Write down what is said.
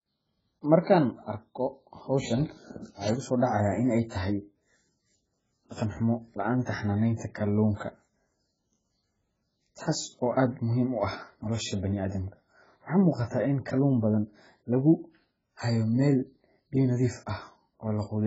Markaan arko hawshan, waxa igu soo dhacaya in ay tahay dhaqan-xumo la'aanta xanaaneynta kalluunka, taas oo aad muhiim ugu ah nolosha bani’aadamka. Waxaa muuqata in kalluun badan lagu hayo meel biyo nadiif ah oo la